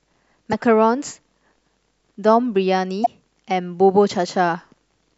macarons Dum Briyani and Bubur Cha Cha